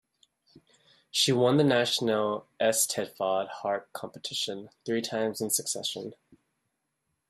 She won the National Eisteddfod harp competition three times in succession.